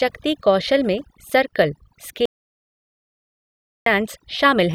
शक्ति कौशल में सर्कल, स्केल हैंडस्टैंड्स शामिल